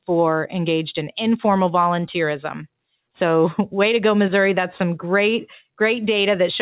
engaged in informal volunteerism. So, way to go, Missouri. That's some great, great data that